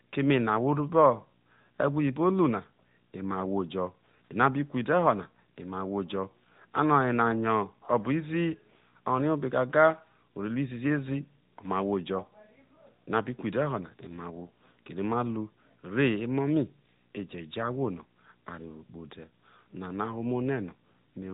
keme no̱ ahwo rro obo ewho-oyibo ru na emo owho jo̱ eno a bi ku ide ho na emo ahwojo ano oye nayo obo izi o̱ rie obo gaga, o re ru izi zi ezi o̱mo̱ ahwo kere ma ro re emo mai eje̱ jo̱ ahwo no̱ a re wo okpode̱ o̱nana ho̱ omohre̱ no̱ me